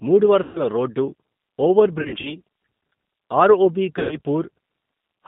మూడు వరుసల road over bridge ROB Kadipur,